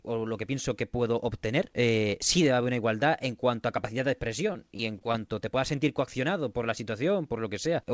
o lo que pienso que puedo obtener, eh, sí debe haber una igualdad en cuanto a capacidad de expresión y en cuanto te puedas sentir coaccionado por la situación, por lo que sea,